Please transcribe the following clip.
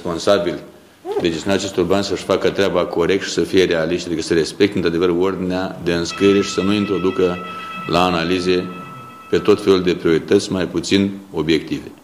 responsabili deci în acest urban să-și facă treaba corect și să fie realiști, adică să respecte într-adevăr ordinea de înscriere și să nu introducă la analize pe tot felul de priorități mai puțin obiective.